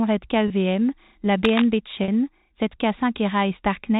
zkEVM, la BNB Chain, ZK5 ERA et Starknet